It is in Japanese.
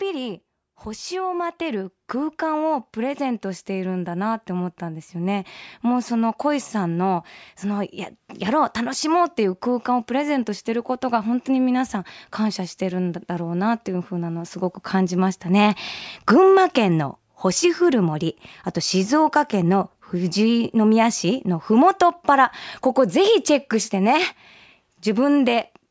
びり、星を待てる空間をプレゼントしているんだなって思ったんですよね。もうその小石さんの、そのや、やろう、楽しもうっていう空間をプレゼントしてることが本当に皆さん感謝してるんだろうなっていう風なのはすごく感じましたね。群馬県の星降る森、あと静岡県の富士宮市のふもとっぱら、ここぜひチェックしてね。自分で